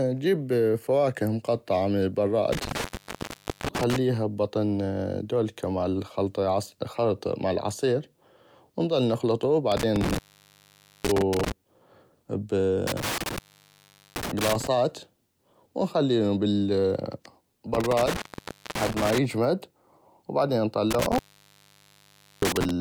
نجيب فواكه مقطعة من البراد ببطن دولكه مال خلط مال العصير ونظل نخلطو وبعدين بكلاصات ونخلينو بل يجمد وبعدين نطلعو